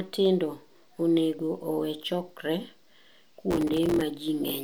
Jomatindo onego owe chokre kuonde ma ji ng'enye.